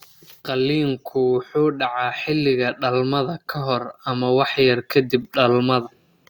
Qalliinku wuxuu dhacaa xilliga dhalmada ka hor ama wax yar ka dib dhalmada.